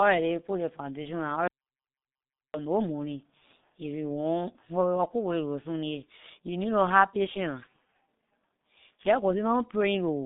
already put the foundation down buh no money. If you want hurry up quick quick to something it, you need to have patience nah. Just continue praying to